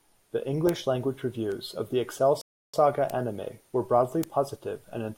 The English-language reviews of the "Excel Saga" anime were broadly positive and